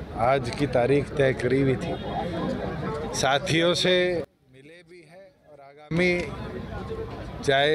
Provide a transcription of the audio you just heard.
आज की तारीख तय करी हुई थी साथियों से मिले भी हैं और आगामी चाहे